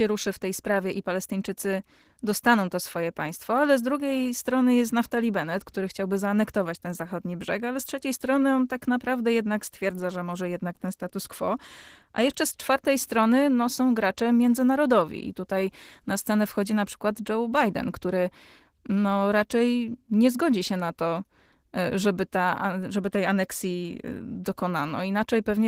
ruszy w tej sprawie i Palestyńczycy dostaną to swoje państwo, ale z drugiej strony jest Naftali Bennett, który chciałby zaanektować ten zachodni brzeg, ale z trzeciej strony on tak naprawdę jednak stwierdza, że może jednak ten status quo. A jeszcze z czwartej strony no, są gracze międzynarodowi i tutaj na scenę wchodzi na przykład Joe Biden, który no, raczej nie zgodzi się na to, e, żeby, ta, żeby tej aneksji e, dokonano. Inaczej pewnie